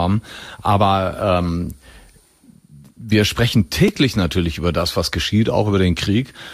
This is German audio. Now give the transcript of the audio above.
haben. Aber ähm, wir sprechen täglich natürlich über das, was geschieht, auch über den Krieg.